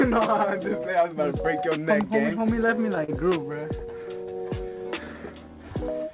no, I'm just I was about to break your neck, homie, gang. Homie, homie left me like groove, bruh.